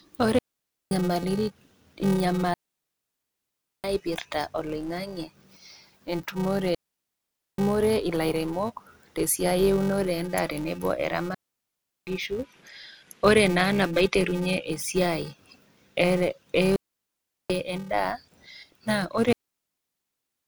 Ore inyamaliritin naipirita oloing'ang'e etumore ilairemok tesiai eunore endaa tenebo we eramatare nkishu, ore naa nabo aiterunye esiai endaa, naa ore